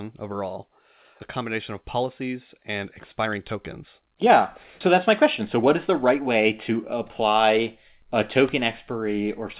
overall. a combination of policies and expiring tokens. Yeah. So that's my question. So, what is the right way to apply a token expiry or